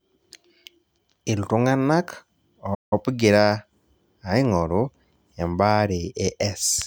iltunganak opgira aingoru ebaare e S.